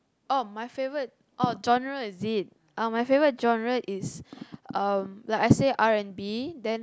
oh my favourite oh genre is it oh my favourite genre is um like I said R-and-B then